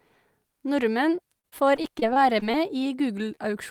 Nordmenn får ikke være med i Google-auksjonen.